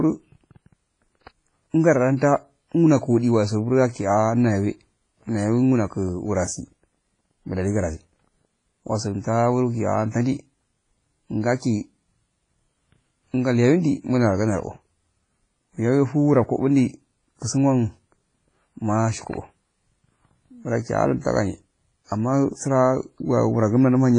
ngra nok naku di waso bro waki ah nawi nɛwi munoki wurasi buladagada wasun ta gil nitdi ngaki ngol yawandi ngori wandi ko ysku kore oh wundi wusugun mashin ko gura cga muta ani amma rswa wuragi nam